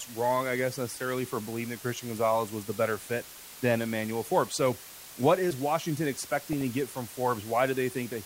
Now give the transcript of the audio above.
wrong, I guess, necessarily for believing that Christian Gonzalez was the better fit than Emmanuel Forbes. So what is Washington expecting to get from Forbes? Why do they think that